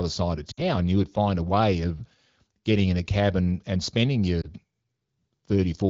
other side of town, you would find a way of getting in a cab and, and spending your 30, 40,